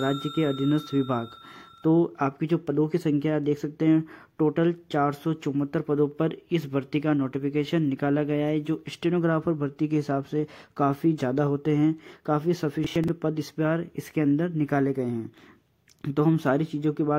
राज्य के अधीनस्थ विभाग तो आपकी जो पदों की संख्या देख सकते हैं टोटल चार पदों पर इस भर्ती का नोटिफिकेशन निकाला गया है जो स्टेनोग्राफर भर्ती के हिसाब से काफ़ी ज़्यादा होते हैं काफ़ी सफिशियंट पद इस बार इसके अंदर निकाले गए हैं तो हम सारी चीज़ों की